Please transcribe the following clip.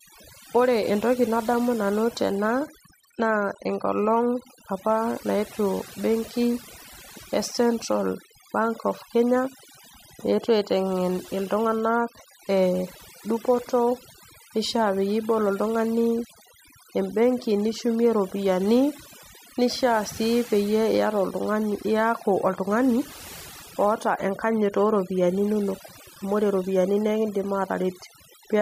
Ore entoki nadamu tena naa enkolong' apa naetuo benki e Central Bank of Kenya, eetuo aiteng'en iltung'anak ee dupoto ishaa peyie ibol oltung'ani embenki nishumie ropiani, nishaa sii peyie iyata oltung'ani iyaku oltung'ani oata enkanyit o ropiani inonok amu ore iropiani nekindim ataret